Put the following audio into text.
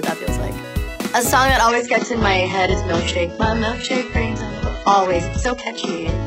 that feels like. A song that always gets in my head is Milkshake. My milkshake brings on the, always, it's so catchy.